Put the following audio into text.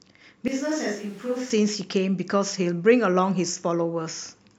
business has improved since he came because he'll bring along his followers